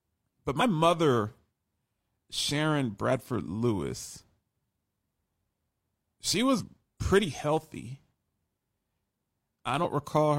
But my mother Sharon Bradford Lewis, she was pretty healthy. I don't recall